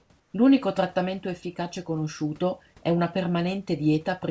L'unico trattamento efficace conosciuto è una permanente dieta